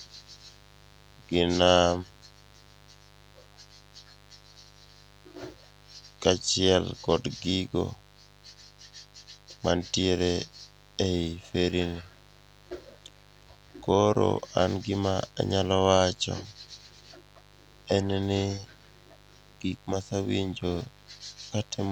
gi nam, kaachiel kod gigo mantiere e i ferino. Koro an gima anyalo wacho en ni gik masewinjo katimore